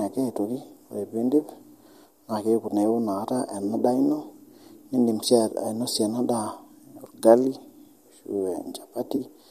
aitoki, ore piindip naa keaku eoo inakata ana daa ino niindim sii ainosie ana daa lgali chapati entoki